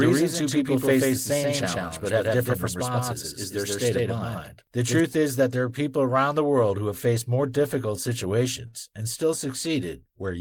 The reason two people face the same challenge but have different responses is their state of mind. The truth is that there are people around the world who have faced more difficult situations and still succeeded where